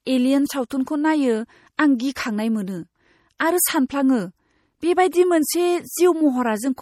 "alien" सावथुनखौ नायो, आं गिखांनाय मोनो आरो सानफ्लाङो बेबायदि मोनसे जिउ महरा जोंखौ